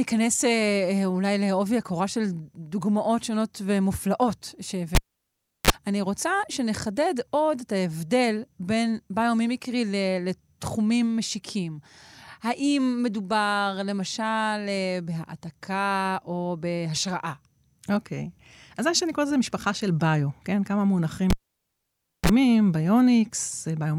שניכנס אה, אה, אולי לעובי הקורה של דוגמאות שונות ומופלאות שהבאת אני רוצה שנחדד עוד את ההבדל בין ביומימיקרי תחומים משיקים. האם מדובר למשל אה, בהעתקה או בהשראה? אוקיי. Okay. אז זה שאני קוראת לזה משפחה של ביו, כן? כמה מונחים דומים, ביוניקס, אה,